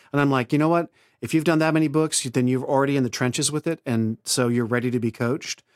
And I'm like, you know what? If you've done that many books, then you're already in the trenches with it. And so you're ready to be coached.